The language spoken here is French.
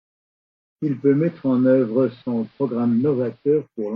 Il peut mettre en œuvre son programme novateur pour